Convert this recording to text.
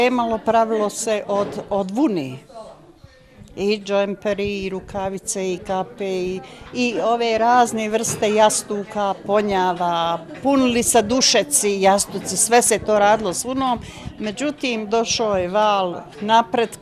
spremalo pravilo se od, od vunije i džemperi, i rukavice, i kape, i, ove razne vrste jastuka, ponjava, punili sa dušeci, jastuci, sve se to radilo s unom. Međutim, došao je val napretka,